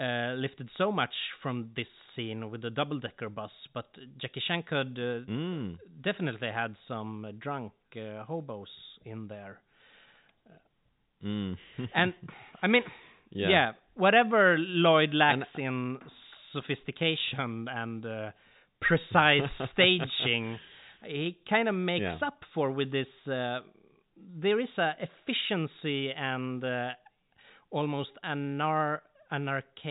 Uh, lifted so much from this scene with the double decker bus, but Jackie Chan could uh, mm. definitely had some drunk hobos in there. Mm. and I mean, yeah. yeah. whatever Lloyd lacks and, in sophistication and uh, precise staging, he kind of makes yeah. up for with this. Uh, there is a efficiency and uh, almost anar anarchic.